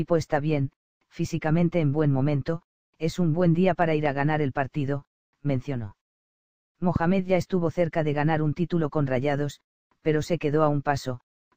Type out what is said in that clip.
está bien, físicamente en buen momento, es un buen día para ir a ganar el partido, mencionó. Mohamed ya estuvo cerca de ganar un título con Rayados, pero se quedó a un paso,